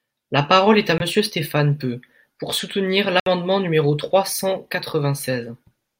La parole est à Monsieur Stéphane Peu, pour soutenir l’amendement numéro trois cent quatre-vingt-seize.